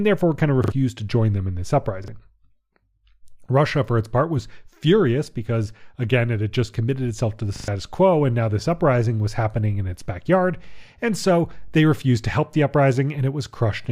therefore kind of refused to join them in this uprising. Russia, for its part, was furious because, again, it had just committed itself to the status quo and now this uprising was happening in its backyard. And so they refused to help the uprising and it was crushed